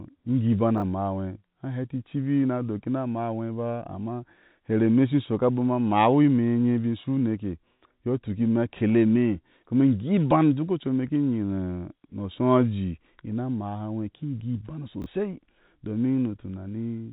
in gui iban a maa nwɛ haŋa heti icibi ina doki nia maa nwɛ ba, amma hari ime ishi shɔk abom a maai. hi ime inye iba i shu uneke yɔ tuk me akele ime, ime ingui iban duk ocui ime ishi nyi ni oshui aji ishi maha. a nwɛ sosai domin ni utuna ni